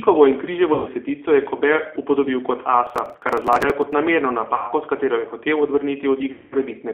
Pikovo in križevo desetico je Kobe upodobil kot asa, kar razlagajo kot namerno napako, s katero je hotel odvrniti od morebitne